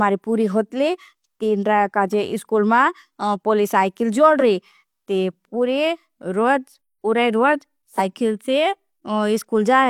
मारी पूरी होतली तीन राय। काजे स्कूल मारी पूली साइकिल जोड रही ते पूरी रोज पूरे रोज। साइकिल से स्कूल जाए